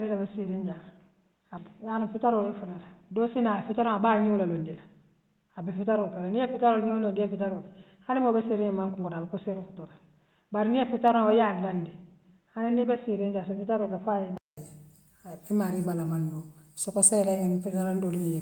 be tara siiriŋ jaŋ nte yaaloŋ fitaroo le foňoo la dool si naala fitaraŋoo baa yee ŋon londila abe fitaroo kela niŋ yee ŋoo londi yee fitaroo ke hani moo be siiriŋ man kuŋ bodaal pusseerool futola bare niŋ ye fitaraŋoo ya laandi hani ibe siiriŋ assi fitaroo kee foo aya bandi ha imaariŋ bala man noondi sokoseere ňiŋ fitaraŋ dool